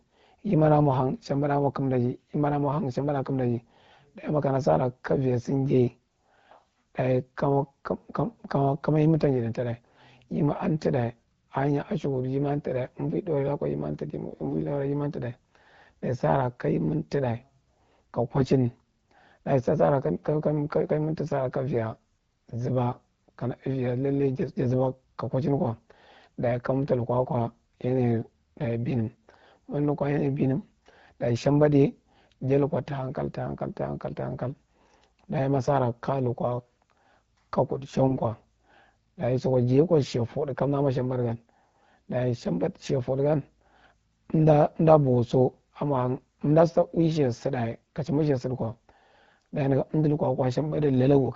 yiman a mwa hang yiman a mwa kambadi yiman a mwa hand shambaɗa kamdaji. Dayi makana sara ka aviya sa njai, dayi kama kama kama kama yimi an ntadai asinya ashulkud yimi an ntaɗa anvwi ɗaure laka kwa yima ntaɗa, avni la yimi antaɗa. Dayi sara ka yimi ntad ka kwachin sara ka aviya zuba, kana aviya lalle ja zuba ka kwachin kwa, dayi kamta lukwa akwa yanayin binam mamdo lukwa yanayina binam, dayi shambaɗu ye, ja lukwa ta hankal to hankal ta hankal ta hankal, dayi ma sara kaya lukwa ka kuɗ shang kwa, dayi sukwa jaye kwa shiya fodu kamda mwa shambad gan, dayi shambad shiya fodin gan amda amda bu wa so a mwa hang, amda sa ui shiya saɗa ka chimba shiya soda kwa, dayi nagan amda lukwa shambdir lalago